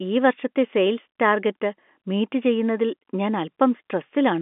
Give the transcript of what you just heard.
ഈ വർഷത്തെ sales target meet ചെയ്യുന്നതിൽ ഞാൻ അൽപ്പം സ്ട്രസിൽ ആണ്.